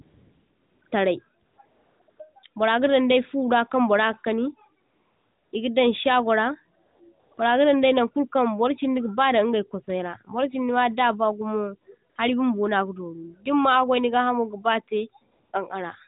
tarai, burra gadaŋ daifura kaŋ burra ga kani, e’gadaŋ shagora, burra gadaŋ dai naŋ kulukaŋ burchindi gaba daŋ ingay kwasaira, burchindi hadda bagumo hari bumbo naga doru, dimmaŋ hagwai ni gahamo gabatai kaŋkara.